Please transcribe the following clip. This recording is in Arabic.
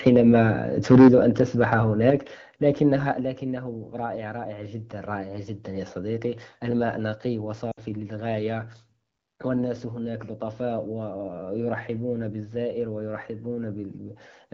حينما تريد أن تسبح هناك لكنها لكنه رائع رائع جدا رائع جدا يا صديقي الماء نقي وصافي للغاية والناس هناك لطفاء ويرحبون بالزائر ويرحبون بال-